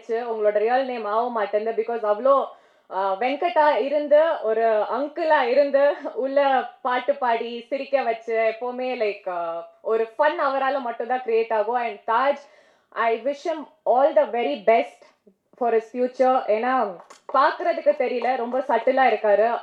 உங்களோட real name ஆக மாட்டேன் பிகாஸ் அவ்வளோ வெங்கட்டா uh, இருந்து ஒரு அங்கிளா இருந்து உள்ள பாட்டு பாடி சிரிக்க வச்சு எப்பவுமே லைக் uh, ஒரு ஃபன் அவரால் மட்டும்தான் கிரியேட் ஆகும் and Taj I wish him all the very best for his future ஏன்னா பார்க்கறதுக்கு தெரியல ரொம்ப சட்டிலாக இருக்காரு